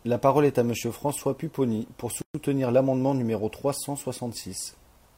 La parole est à Monsieur François Pupponi, pour soutenir l’amendement numéro trois cent soixante-six.